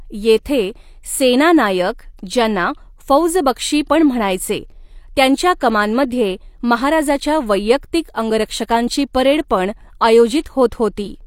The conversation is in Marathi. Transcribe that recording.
येथे सेना नायक ज्यांना फ़ौज बख्शी पण म्हणायचे त्यांच्या कमान मध्ये महाराजाच्या वैयक्तिक अंगरक्षकांची परेड पण आयोजित होत होती.